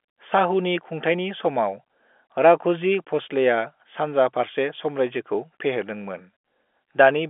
शाहूनि खुंथायनि समाव, राघोजी भोसलेया सानजा फारसे साम्रायजोखौ फेहेरदोंमोन, दानि